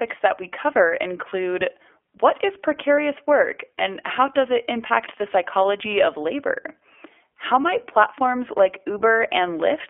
that we cover include what is precarious work and how does it impact the psychology of labor? How might platforms like Uber and Lyft